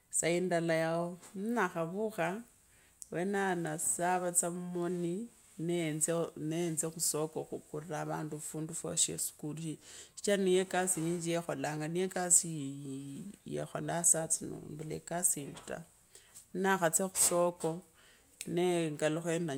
saa indala yaoa nnakhavukha wenao nasavetsa muumoni neenze neenze khusoko khukuura avundu fundu fwa she skuluyi shichira niyekazi inyinji yekhalenga niyo ekasi yee kholaa saa tsino mbula kasi yindu ta, makhatsya khusoko, nee ngalukhe